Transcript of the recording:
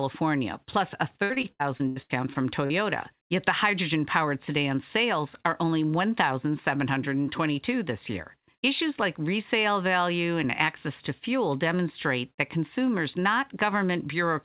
California, plus a $30,000 discount from Toyota. Yet the hydrogen powered sedan sales are only 1,722 this year. Issues like resale value and access to fuel demonstrate that consumers, not government bureaucrats,